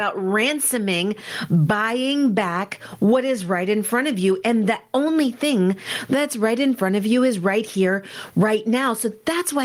about ransoming, buying back what is right in front of you. And the only thing that's right in front of you is right here, right now. So that's why